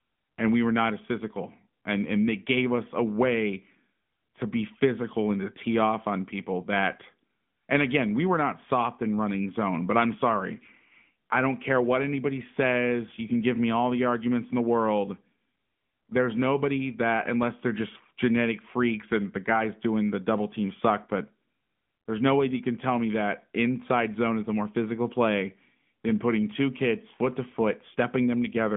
and we were not as physical. And, and it gave us a way to be physical and to tee off on people that, and again, we were not soft in running zone, but I'm sorry I don't care what anybody says. You can give me all the arguments in the world. There's nobody that, unless they're just genetic freaks and the guys doing the double team suck, but there's no way that you can tell me that inside zone is a more physical play than putting two kids foot to foot, stepping them together,